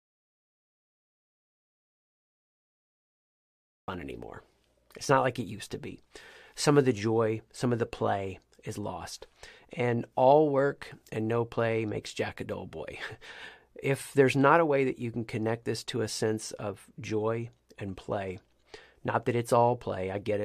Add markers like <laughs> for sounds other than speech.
fun anymore. It's not like it used to be. Some of the joy, some of the play, is lost. And all work and no play makes Jack a dull boy. <laughs> if there's not a way that you can connect this to a sense of joy and play, not that it's all play, I get